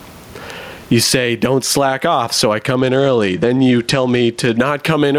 You say, don't slack off, so I come in early. Then you tell me to not come in